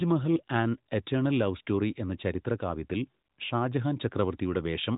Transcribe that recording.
Taj Mahal an eternal love story' എന്ന ചരിത്ര കാവ്യത്തിൽ ഷാജഹാൻ ചക്രവർത്തിയുടെ വേഷം